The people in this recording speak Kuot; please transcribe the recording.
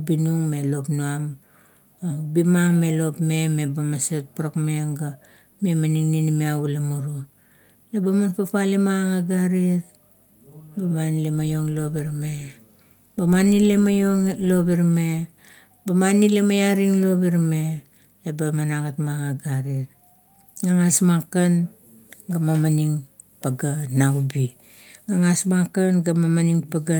Ubi nung me lop nuam, ubi mang me lop meaim meba maset parakmeng memaning ninimiap ula muru. Eba man fafale mang agarit, mani la be maiong lop ira me. Ba mani la maiaring lop ira me, laba man agat mang agarit. Gagas mang kan ga mamaning pagea nau ubi. Gagas mang kan ga mamaning pagea